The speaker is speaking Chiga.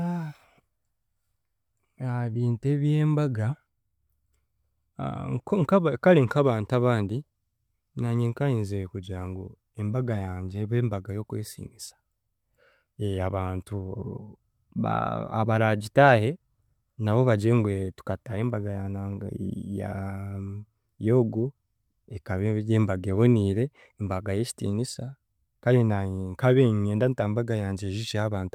Ebintu eby'embaga nka kare nk'abantu abandi, naanye nkayenzire kugira ngu embaga yangye ebe embaga y’okwesiimisa abantu ba- abaragitaahe nabo bagire ngu tukataaha embaga yaanga ya- y’ogu ekaba ery'embaga ebonirie, embaga y'ekitiinisa kandi naanye nkaabiire niinyenda nti aha mbaga yangye hiijeho abantu